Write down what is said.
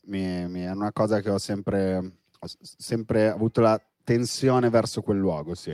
mi, mi, è una cosa che ho sempre sempre avuto la tensione verso quel luogo, sì.